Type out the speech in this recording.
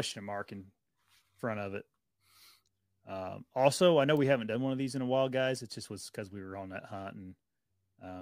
question mark in front of it. Um, also, I know we haven't done one of these in a while, guys. It just was because we were on that hunt, and um,